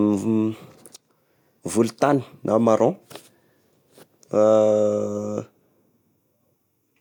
volon-tagny na marron,